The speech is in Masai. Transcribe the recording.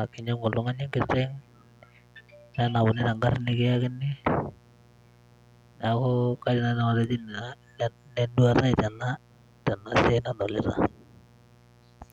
kinyang'u oltung'ani enkiteng',nenapuni tegarri nikiakini, neeku kaidim nai ake nanu atejo ina enduata ai tena siai nadolita.